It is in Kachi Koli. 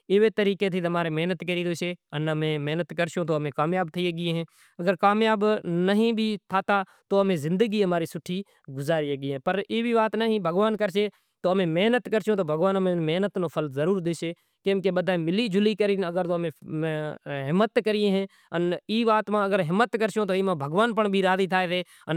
ایوے طریقے تمیں محنت کری شگھو محنت کرشو تو کامیاب تھئی شگئیں اگر کامیاب نہیں بھی تھاتا تو زندگی اماں ری سوٹھی گزارے شگیئے ایوی وات نہیں بھگوان کرشے تو امیں محنت کرشو تو بھگوان محنت نو فل ضرور ڈیشے۔ کیم کہ بدہا ملی جلی کرے امیں ہمت کریئے ایں آن ای وات میں ہمت کرشو تو بھگوان نی